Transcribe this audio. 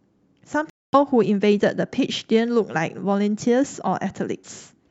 some people who invaded the pitch didn't look like volunteers or athletes